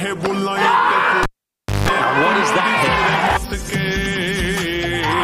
ਬੁੱਲਾਂ ਨਾਲੇ What is that?